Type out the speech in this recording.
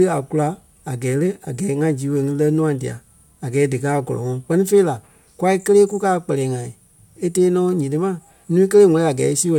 a kula a gɛɛ le, a gɛɛ ŋa zii woo ŋí lɛ́ nûa dia, a gɛɛ díkaa a gɔlɔŋɔɔ. Kpɛ́ni fêi la kûa kélee kukaa a kpɛlɛɛ-ŋai e tee nɔ nyiti ma nuu kélee wɛ́li a gɛɛ e sii-woo